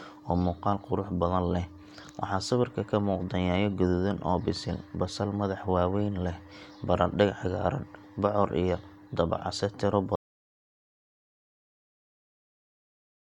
oo muuqaal qurux badan leh. Waxaa sawirka ka muuqda yaanyo guduudan oo bisil, basal madax waaweyn leh, barandhe cagaaran, bocor iyo dabocase tiro Dhinaca